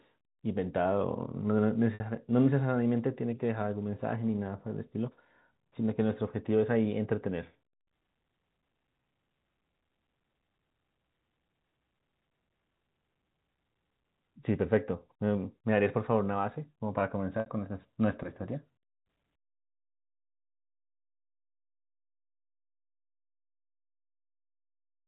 inventado, no, no necesar- no necesariamente tiene que dejar algún mensaje ni nada por el estilo, sino que nuestro objetivo es ahí entretener. Sí, perfecto. Mm, ¿Me darías por favor una base como para comenzar con nuestra, nuestra historia?